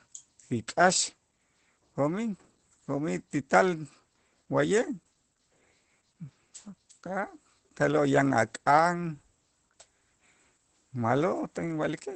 ti k'aax jo'mij jo'mij ti tal wa'ye' te'lo' yan a' kan ma'lo' tan inwa'liken